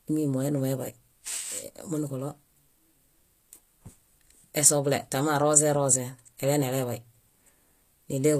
múlu múlu malanemoeḃay. Munuġuɭo sil- esoḃule tami arozeeroze, alaneleḃay. Níɭeġu